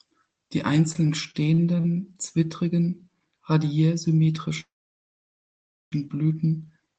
Die einzeln stehenden, zwittrigen, radiärsymmetrischen Blüten